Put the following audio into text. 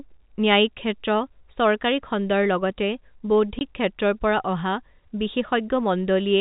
ন্যায়িক ক্ষেত্ৰ, চৰকাৰী খণ্ডৰ লগতে বৌদ্ধিক ক্ষেত্ৰৰ পৰা অহা বিশেষজ্ঞমণ্ডলীয়ে